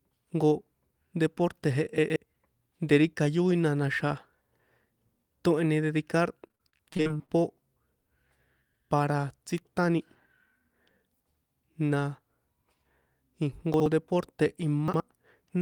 jnko deporte jehe de ri kayói na̱xa̱ tóheni dedicar tiempo para tsítani na ijnko deporte imá